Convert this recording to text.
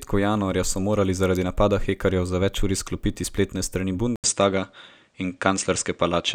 januarja so morali zaradi napada hekerjev za več ur izklopiti spletne strani bundestaga in kanclerske palače.